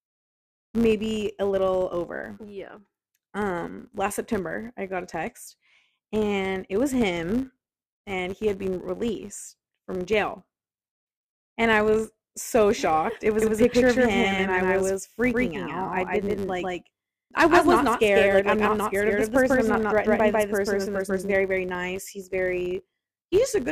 Maybe a little over. Yeah. Um last September I got a text and it was him and he had been released from jail. And I was so shocked. it was a picture of him and I was freaking out. I didn't like I was not scared. Like I'm not scared of this person. I'm not threatened by this person. This person's very, very nice. He's very he's just a good